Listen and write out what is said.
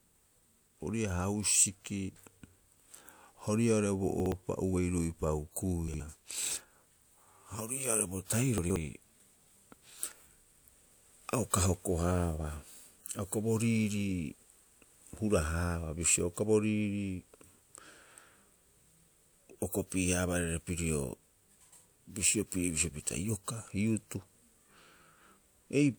ori ii'aa hausiki, ori ii'aa oo'ore bo ohopa uei rui'upa hukuiia. Ha ori' ii'aa oo'ore bo tahirori, a uka hoko- haabaa a uka bo riirii hura- haaba bisio uka bo riiri hokopi'e- haabaa airare pirio bisio piri pita iokaa, youth. Eipare